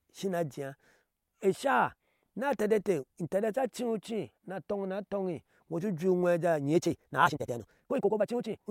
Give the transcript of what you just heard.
shina jea esha ni antɛtɛɛ intete sha acee uce ni atɔn ni atoŋŋi iŋo shu ujee unwee ja nyiiecei ni a ashe intɛtɛhano, kaikako bik acee ucee